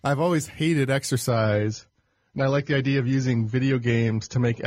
I've always hated exercise, and I like the idea of using video games to make